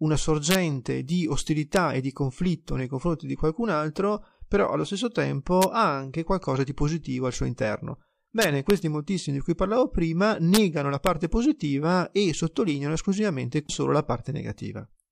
una sorgente di ostilità e di conflitto nei confronti di qualcun altro, però allo stesso tempo ha anche qualcosa di positivo al suo interno. Bene, questi moltissimi di cui parlavo prima negano la parte positiva e sottolineano esclusivamente solo la parte negativa.